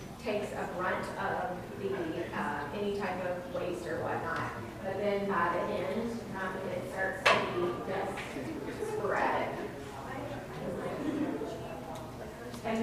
takes a brunt of the uh, any type of waste or whatnot. But then by the end, um, it starts to be just sporadic. And